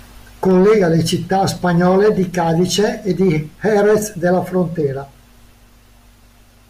Collega le città spagnole di Cadice e Jerez de la Frontera.